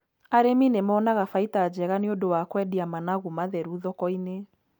Arĩmi nĩ monaga baita njega nĩ ũndũ wa kũendia managu matheru thoko-inĩ.